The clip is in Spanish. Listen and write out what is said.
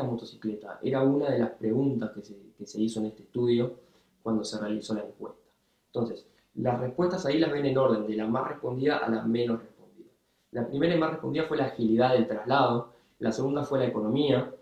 motocicleta. Era una de las preguntas que se, que se hizo en este estudio cuando se realizó la encuesta. Entonces, las respuestas ahí las ven en orden, de la más respondida a la menos respondida. La primera y más respondida fue la agilidad del traslado, la segunda fue la economía.